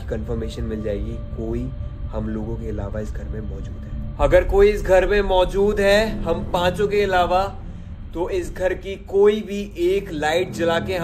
की कंफर्मेशन मिल जाएगी कोई हम लोगों के अलावा इस घर में मौजूद है अगर कोई इस घर में मौजूद है हम पांचों के अलावा तो इस घर की कोई भी एक लाइट जला के